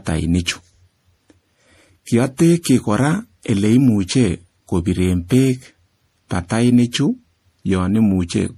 batainik chu kiatekchi kora ole imuche kobiren beek batainik chu yon imuche